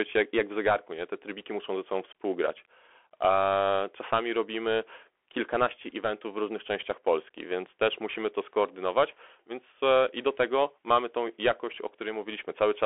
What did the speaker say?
być jak, jak w zegarku, nie? te trybiki muszą ze sobą współgrać. E, czasami robimy kilkanaście eventów w różnych częściach Polski, więc też musimy to skoordynować. Więc e, i do tego mamy tą jakość, o której mówiliśmy. Cały czas